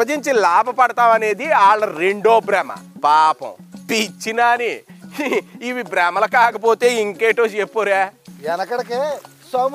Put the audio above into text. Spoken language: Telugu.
విభజించి లాభపడతామనేది వాళ్ళ రెండో భ్రమ పాపం పిచ్చినాని ఇవి భ్రమలు కాకపోతే ఇంకేటో చెప్పురే వెనకడికి